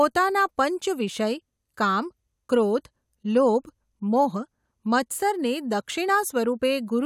પોતાના પંચવિષય કામ, ક્રોધ, લોભ, મોહ, મત્સરને દક્ષિણા સ્વરૂપે